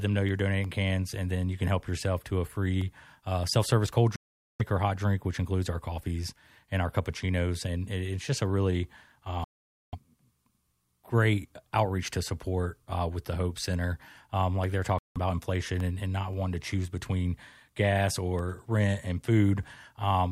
them know you're donating cans, and then you can help yourself to a free uh, self-service cold drink or hot drink, which includes our coffees and our cappuccinos. And it, it's just a really um, great outreach to support uh, with the Hope Center. Um, like they're talking about inflation and, and, not wanting to choose between gas or rent and food. Um,